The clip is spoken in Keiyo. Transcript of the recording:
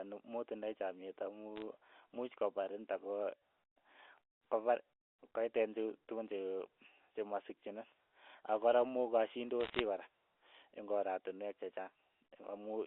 nemotindoi chamyet amu muuch koparin ta ko, kopar koiteen che tukun che- chemasikchini, akora mokashindosi kora, ing' oratinwek chechaang, amu